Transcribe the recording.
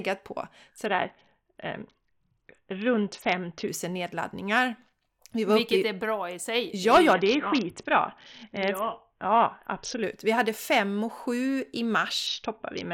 legat på sådär eh, runt 5000 nedladdningar. Vi var Vilket i... är bra i sig. Ja, ja, det är skitbra. Eh, ja. Ja, absolut. Vi hade 5 och 7 i mars toppade vi med